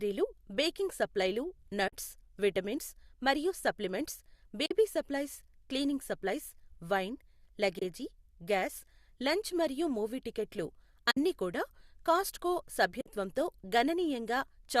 baking సప్లైలు, nuts, vitamins మరియు supplements, baby supplies, cleaning supplies, wine, luggage, gas, lunch మరియు movie టిక్కెట్లు అన్నీ కూడా కాస్ట్కో సభ్యత్వంతో గణనీయంగా